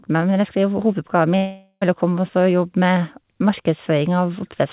meg me når jeg skrev hovedoppgaven jeg ville komme og så jobbe med markedsføring av